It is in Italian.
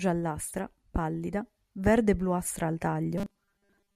Crema-grigio-giallastra, pallida, verde-bluastra al taglio;